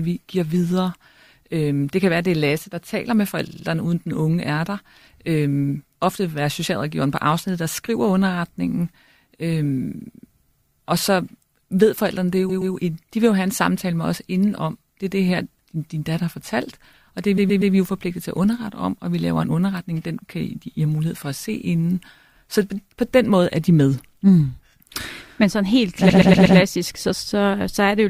vi giver videre. Øh, det kan være, at det er Lasse, der taler med forældrene, uden den unge er der. Øh, ofte vil være socialrådgiveren på afsnittet, der skriver underretningen. Øh, og så ved forældrene det jo, de vil jo have en samtale med os inden om, det er det her, din, din datter har fortalt, og det er vi jo forpligtet til at underrette om, og vi laver en underretning, den kan I, I have mulighed for at se inden. Øh, så på den måde er de med. Mm. Men sådan helt klassisk, ja. så, så, så er det jo